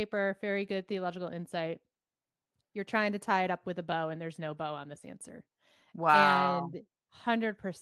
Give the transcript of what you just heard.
paper, very good theological insight. You're trying to tie it up with a bow, and there's no bow on this answer. Wow. And 100%.